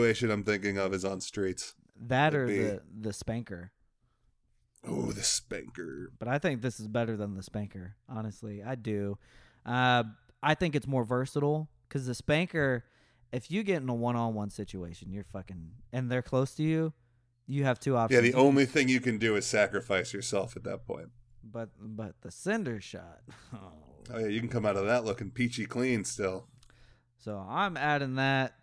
i'm thinking of is on streets that or the the spanker Oh, the spanker. But I think this is better than the spanker. Honestly, I do. Uh, I think it's more versatile because the spanker, if you get in a one-on-one situation, you're fucking, and they're close to you. You have two options. Yeah, the only thing you can do is sacrifice yourself at that point. But but the cinder shot. Oh. oh yeah, you can come out of that looking peachy clean still. So I'm adding that